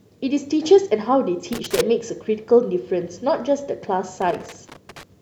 it is teachers and how they teach that makes a critical difference not just the class size